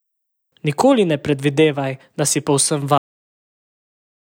Nikoli ne predvidevaj, da si povsem